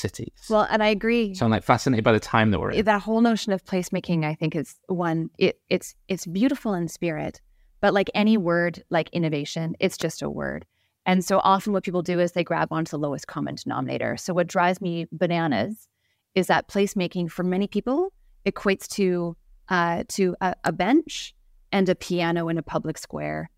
cities? Well, and I agree. So I'm like fascinated by the time that we're in. That whole notion of placemaking, I think, is one. It, it's it's beautiful in spirit, but like any word, like innovation, it's just a word. And so often what people do is they grab onto the lowest common denominator. So what drives me bananas is that placemaking for many people equates to uh, to a, a bench and a piano in a public square.